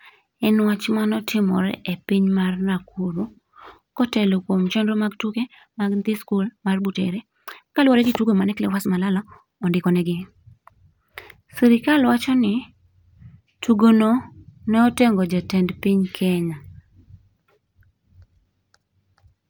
en wach mane otimore e piny mar Nakuru. Kotelo kuom chenro mag tuke mag nyithi skul mar Butere, kaluwore gi tugo mane Cleophas Malala ondiko negi. Sirkal wacho ni, tugo no, ne otengo Jatend piny Kenya.